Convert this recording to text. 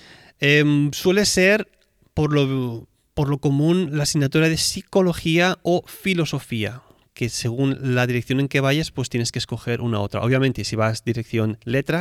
Em, suele ser por lo, por lo común la asignatura de psicología o filosofía, que según la dirección en que vayas, pues tienes que escoger una u otra. Obviamente, si vas dirección letras,